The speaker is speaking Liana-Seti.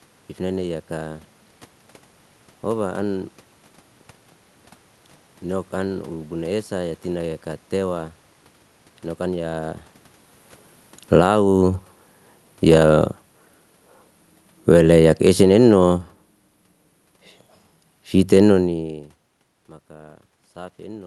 ifnaini yaka hoba an noukan ubun esa tinai katewa noukan ya law, ya wele ya ese neno, fitenoni maka safheno